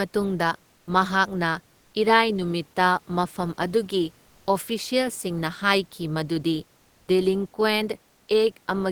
ꯃꯇꯨꯡꯗ, ꯃꯍꯥꯛꯅ ꯏꯔꯥꯢ ꯅꯨꯃꯤꯠꯇ ꯃꯐꯝ ꯑꯗꯨꯒꯤ ꯑꯣꯐꯤꯁ꯭ꯌꯦꯜꯁꯤꯡꯅ ꯍꯥꯢꯈꯤ ꯃꯗꯨꯗꯤ ꯗꯤꯂꯤꯡꯀ꯭ꯋꯦꯟꯠ ꯑꯦꯛꯠ ꯑꯃꯒꯤ